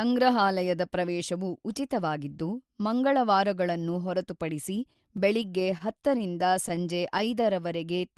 ಸಂಗ್ರಹಾಲಯದ ಪ್ರವೇಶವು ಉಚಿತವಾಗಿದ್ದು, ಮಂಗಳವಾರಗಳನ್ನು ಹೊರತುಪಡಿಸಿ ಬೆಳಿಗ್ಗೆ ೧೦ರಿಂದ ಸಂಜೆ ೫ರವರೆಗೆ